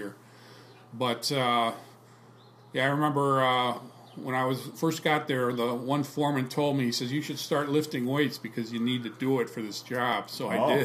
But uh, yeah, I remember uh, when I was first got there, the one foreman told me, he says, you should start lifting weights because you need to do it for this job. So oh. I